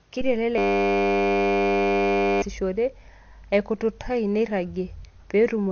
Keitelelek aasishore aikurrtutai nerragie, oo peetumoki